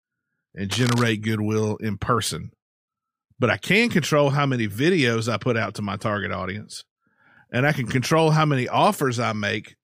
and generate goodwill in person. But I can control how many videos I put out to my target audience. And I can control how many offers I make